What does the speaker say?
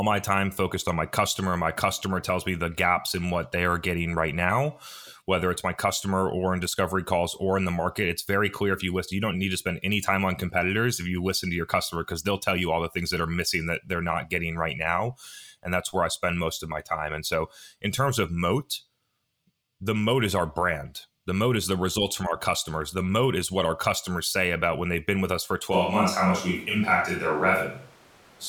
my time focused on my customer. My customer tells me the gaps in what they are getting right now, whether it's my customer or in discovery calls or in the market. It's very clear if you listen, you don't need to spend any time on competitors if you listen to your customer because they'll tell you all the things that are missing that they're not getting right now. And that's where I spend most of my time. And so, in terms of moat, the moat is our brand the mode is the results from our customers. The mode is what our customers say about when they've been with us for 12 months, how much we've impacted their revenue.